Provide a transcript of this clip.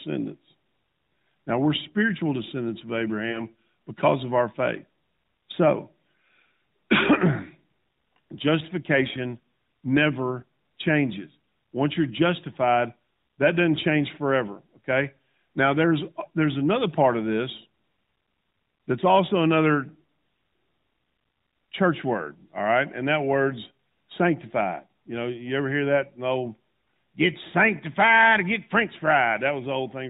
descendants. Now we're spiritual descendants of Abraham because of our faith. So, justification never changes. Once you're justified, that doesn't change forever, okay? Now there's there's another part of this that's also another church word, all right? And that word's sanctified. You know, you ever hear that? No, get sanctified or get french fried. That was the old thing